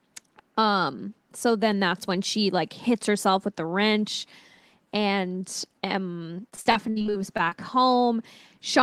Um. So then that's when she like hits herself with the wrench and um, Stephanie moves back home. Sean